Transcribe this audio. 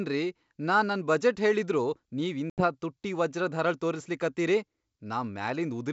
ಏನ್ರಿ ನಾ ನನ್ ಬಜೆಟ್ ಹೇಳಿದ್ರೂ ನೀವ್ ಇಂಥಾ ತುಟ್ಟಿ ವಜ್ರದ್ ಹರಳ್ ತೋರಸ್ಲಕತ್ತಿರಿ, ನಾ ಮ್ಯಾಲಿಂದ್